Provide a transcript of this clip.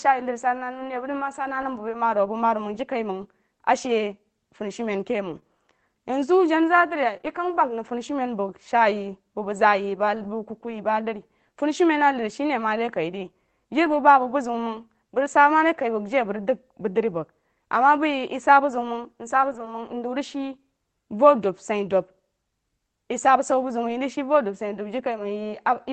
shaa nari sa nəm re bəg ma sa nəm bəg bai mad wuh məng jirikai məng a she funisumen ke məng yen zu janazadri yah ye kəg bəg nəg funisumen bəgshaa ye bəu zaa ye ma maari bəu bəh kuku ye ba nari funisumen a nari she ne ma de kai re jiri bəg ba bəg bu ziu məng məg rəg sa ma re kai məg jei dəg mu dri bəg ama beiye ye sa buziu məng nsa buziu məng nziu rig she vo ye dub sahye dub ye sabusaw bu ziu məng ye rig she vo dub sahye dub jirikaiməng ye